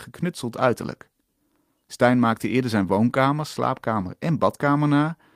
geknutseld uiterlijk. Stijn maakte eerder zijn woonkamer, slaapkamer en badkamer na,